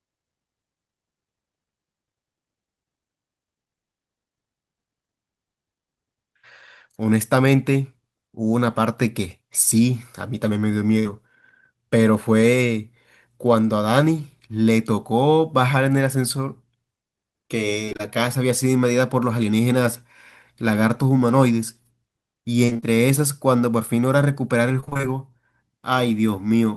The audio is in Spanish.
Honestamente, hubo una parte que sí, a mí también me dio miedo, pero fue cuando a Dani le tocó bajar en el ascensor que la casa había sido invadida por los alienígenas lagartos humanoides, y entre esas, cuando por fin logra recuperar el juego, ay Dios mío,